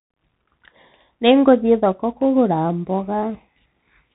nĩnguthie thoko kugura mboga